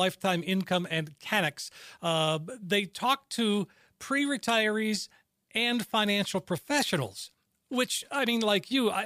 Lifetime Income and CANNEX. Uh, they talked to pre retirees and financial professionals which I mean, like you, I,